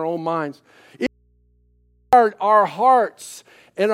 own minds. It guard our hearts and our